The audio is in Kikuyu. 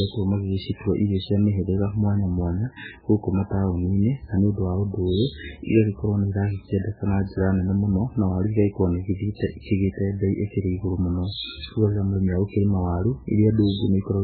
magĩgĩcitua irio cia mĩhĩrĩga mwanya mwanya, gũkũ mataũni-inĩ. Na nĩ ũndũ wa ũndũ ũyũ, igagĩkorwo nĩ irakĩendeka na njĩra nene mũno na waru igagĩkorwo nĩ igĩthiĩte ikĩgĩte mbei ĩkĩrĩ igũrũ mũno. Koguo rĩrĩa mũrĩmi agũkĩrĩma waru iria ndungu nĩ ikoragwo